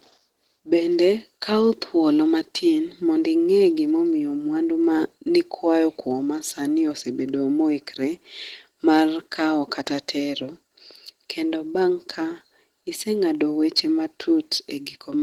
Bende kaw thuolo matin mondo ing'e gimomiyo mwandu ma nikwayo kuoma sani osebedo moikre mar kawo kata tero. Kendo bang' ka iseng'ado weche matut e giko